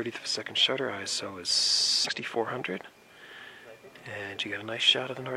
30th of a second shutter, ISO is 6400. And you get a nice shot of the North